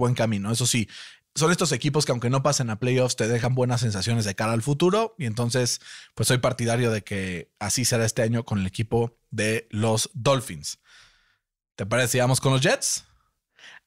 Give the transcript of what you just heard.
buen camino. Eso sí, son estos equipos que aunque no pasen a playoffs te dejan buenas sensaciones de cara al futuro y entonces pues soy partidario de que así será este año con el equipo de los Dolphins. ¿Te parece vamos con los Jets?